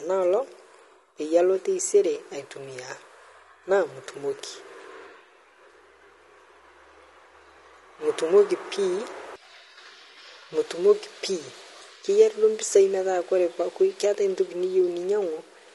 anaolog peyalo teisere aitumiai naa mitumoki pii keyari duo mpisai naaku kore duo ntoki nayari